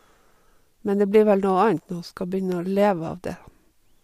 Men det blir vel noe annet når hun skal begynne å leve av det